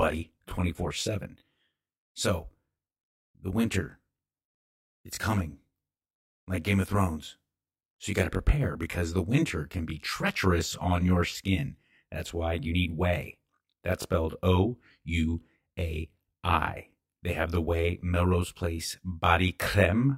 buddy, 24 7. So, the winter, it's coming like Game of Thrones. So, you got to prepare because the winter can be treacherous on your skin. That's why you need OUAI That's spelled O U A I. They have the OUAI Melrose Place body creme